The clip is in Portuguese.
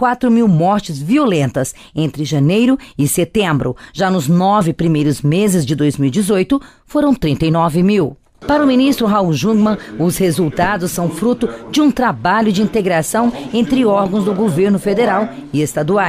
mil mortes violentas entre janeiro e setembro. Já nos nove primeiros meses de 2018, foram 39 mil. Para o ministro Raul Jungmann, os resultados são fruto de um trabalho de integração entre órgãos do governo federal e estaduais.